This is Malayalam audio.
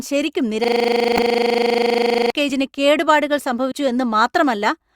ശരിക്കും പാക്കേജിന് കേടുപാടുകൾ സംഭവിച്ചു എന്ന് മാത്രമല്ല,